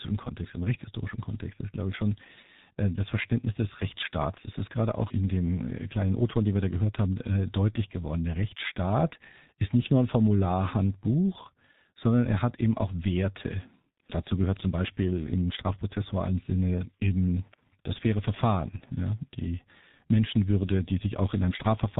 Kontext, im rechtshistorischen Kontext, ist glaube ich schon das Verständnis des Rechtsstaats. Es ist gerade auch in dem kleinen O-Ton, den wir da gehört haben, deutlich geworden. Der Rechtsstaat ist nicht nur ein Formularhandbuch, sondern er hat eben auch Werte. Dazu gehört zum Beispiel im strafprozessualen Sinne eben das faire Verfahren, ja, die Menschenwürde, die sich auch in einem Strafverfahren